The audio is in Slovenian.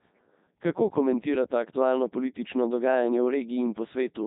Kako komentirata aktualno politično dogajanje v regiji in po svetu?